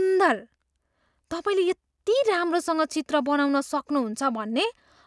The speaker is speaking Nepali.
सुन्दर! तपाईँले यति राम्रोसँग चित्र बनाउन सक्नुहुन्छ भन्ने